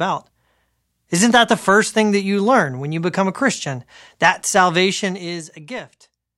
about? Isn't that the first thing that you learn when you become a Christian? That salvation is a gift.